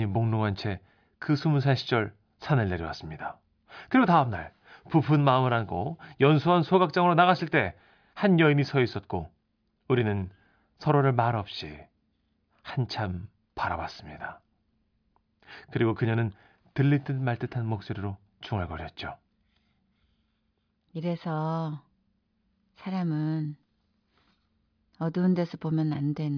몽롱한 채 그 스무 살 시절 산을 내려왔습니다. 그리고 다음날 부푼 마음을 안고 연수원 소각장으로 나갔을 때 한 여인이 서 있었고 우리는 서로를 말없이 한참 바라봤습니다. 그리고 그녀는 들릴 듯 말 듯한 목소리로 중얼거렸죠. 이래서 사람은 어두운 데서 보면 안